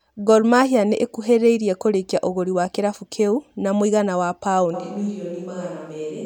Gor Mahia nĩ ĩkuhĩrĩirie kũrĩkia ũgũri wa kĩrabu kĩu na mũigana wa paundi mirioni magana merĩ